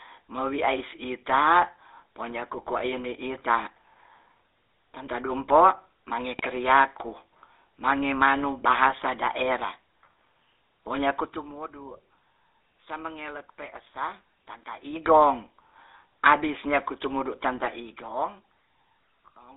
mewi ais ita penyeia ku kuwa ini ita tanta dumpo mangekeryaku mange manu bahasa daerah wonyoku tumudu samangele pe esa tanta igong abisnya kutemedu tanta igong kgong